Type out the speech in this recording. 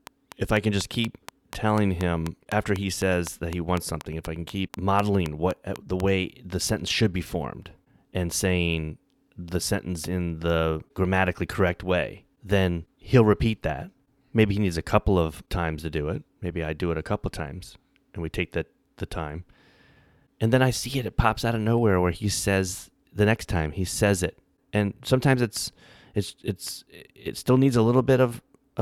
If I can just keep telling him after he says that he wants something, if I can keep modeling what uh, the way the sentence should be formed and saying the sentence in the grammatically correct way, then he'll repeat that. Maybe he needs a couple of times to do it. Maybe I do it a couple of times and we take that the time. And then I see it, it pops out of nowhere where he says the next time he says it. And sometimes it's it's it's it still needs a little bit of